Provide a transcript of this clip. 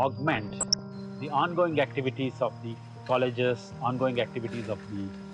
augment the ongoing activities of the colleges, ongoing activities of the